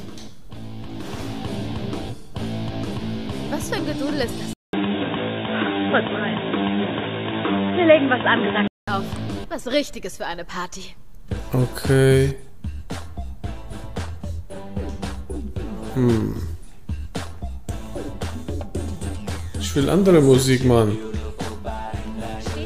Was für ein Gedudel ist das denn? Rück rein. Wir legen was Angesagtes auf. Was Richtiges für eine Party. Okay. Hm. Ich will andere Musik, Mann.